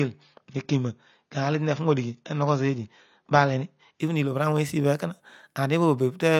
hekorog kaalo era heua reodijhi erogho zeev balmi even llobri alohy esibha bho ekona eluiobho bhbe